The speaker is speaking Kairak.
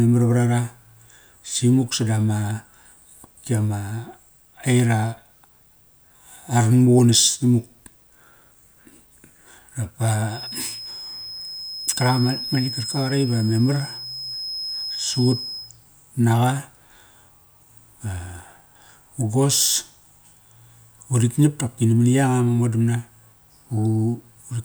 memar vra ra Simuk sada ma, kopki ama, aira aran muqunas imuk. Dap pa karak ama, ma ligarka iva memar sa ut naqa. Va mugos urik ngiap dopki namani yanga ama modamna. Ba urik